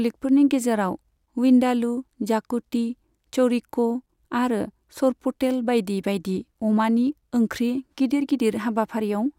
कैथ'लिकफोरनि गेजेराव विंडालु, जाकुटी, चौरिको आरो सोरपोटेल बाइदि बाइदि अमानि ओंख्रि गिदिर गिदिर हाबाफारियाव